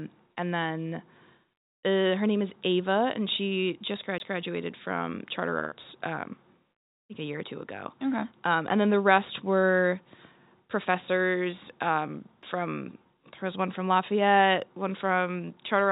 and then uh, her name is Ava, and she just graduated from Charter Arts, um, I think a year or two ago. Okay. Um, and then the rest were professors um, from, there was one from Lafayette, one from Charter